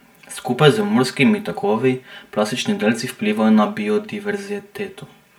Skupaj z morskimi tokovi plastični delci vplivajo na biodiverziteto.